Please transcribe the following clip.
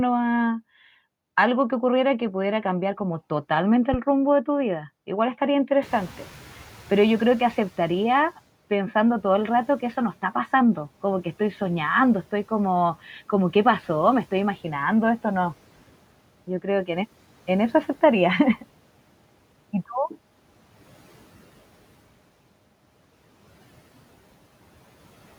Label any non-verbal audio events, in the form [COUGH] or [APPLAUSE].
una- algo que ocurriera que pudiera cambiar como totalmente el rumbo de tu vida. Igual estaría interesante pero yo creo que aceptaría pensando todo el rato que eso no está pasando, como que estoy soñando, estoy como, como ¿qué pasó? Me estoy imaginando, esto no. Yo creo que en, e- en eso aceptaría. [LAUGHS] ¿Y tú?